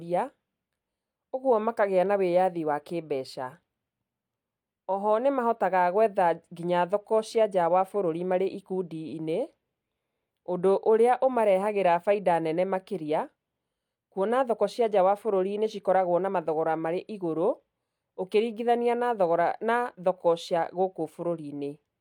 ũgwo makagĩa na wĩyathi wa kĩmbeca. Oho nĩmahotaga gwetha nginya thoko cia nja wa bũrũri marĩ ikundi-inĩ, ũndũ ũrĩa ũmarehagĩra bainda nene makĩria, kuona thoko cia njaa wa bũrũri nĩ cikoragwo na mathogora marĩ igũrũ ũkĩringithania na thogora, na thoko cia gũkũ bũrũri-inĩ.